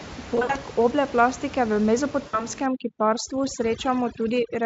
Poleg oble plastike v mezopotamskem kiparstvu srečamo tudi